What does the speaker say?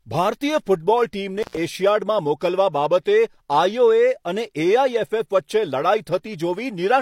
ભારતીય ફૂટબોલ ટીમને એશિયાડમાં મોકલવા બાબતે આઈ.ઓ.એ. અને એ.આઈ.એફ.એફ. વચ્ચે લડાઈ થતી જોવી